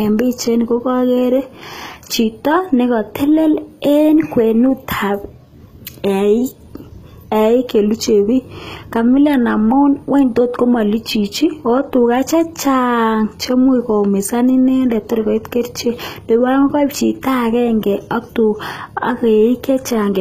en pichaini kogere nekotelel en kwenutab eik cheluche biik. Kamilan amun wany tos komaluch chichi? ako tugaa chechang cheimuch koyumisan inendet kotor koit kerichek. Nebo oeng koik chito agenge am eik chechang